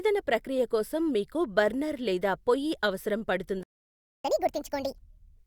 ప్రక్రియ కోసం మీకు బర్నర్ లేదా పొయ్యి అవసరం పడుతుందని గుర్తుంచుకోండి.